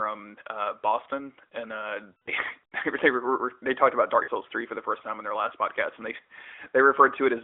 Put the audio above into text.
from uh, Boston, and uh, they they were, they talked about Dark Souls three for the first time in their last podcast, and they they referred to it as